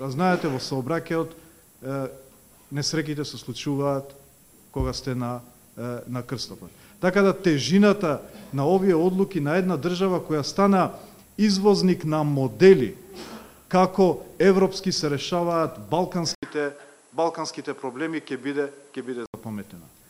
А знаете, во сообраќајот несреките се случуваат кога сте на, на крстопат. Така да тежината на овие одлуки на една држава која стана извозник на модели како европски се решаваат балканските балканските проблеми ќе биде ќе биде запаметена.